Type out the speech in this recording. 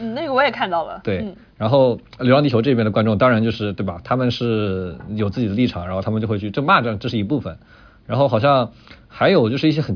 嗯，那个我也看到了。对，然后《流浪地球》这边的观众当然就是对吧？他们是有自己的立场，然后他们就会去这骂这，这是一部分。然后好像还有就是一些很